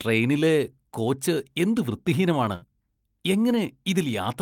ട്രെയിനിലെ കോച്ച് എന്ത് വൃത്തിഹീനമാണ്, എങ്ങനെ ഇതില്‍ യാത്ര